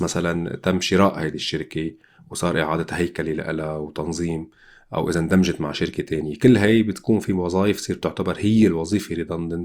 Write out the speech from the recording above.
مثلا تم شراء هذه الشركه وصار اعاده هيكله لها وتنظيم او اذا اندمجت مع شركه تانية كل هي بتكون في وظائف تصير تعتبر هي الوظيفه ريدندنت